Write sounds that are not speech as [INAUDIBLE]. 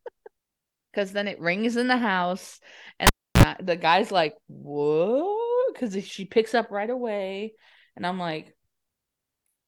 [LAUGHS] Cause then it rings in the house, and the the guy's like, "Whoa!" Because she picks up right away, and I'm like,